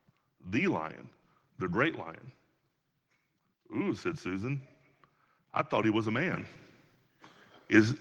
the lion, the great lion. Ooh, said Susan. I thought he was a man. Is,